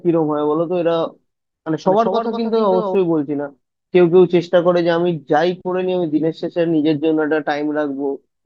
কিরম হয় বলো তো এরা মানে সবার কথা কিন্তু আমি অবশ্যই বলছি না কেউ কেউ চেষ্টা করে যে আমি যাই করে নিই আমি দিনের শেষে নিজের জন্য একটা টাইম রাখবো